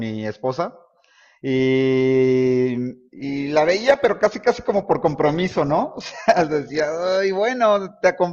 mi esposa. Y, y, la veía, pero casi, casi como por compromiso, ¿no? O sea, decía, ay, bueno, te